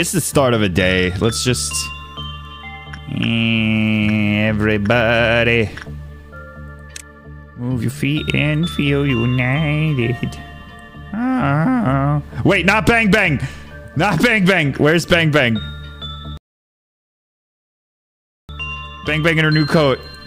It's the start of a day. Let's just... Mm, everybody. Move your feet and feel united. Oh. Wait, not Bang Bang. Not Bang Bang. Where's Bang Bang? Bang Bang in her new coat.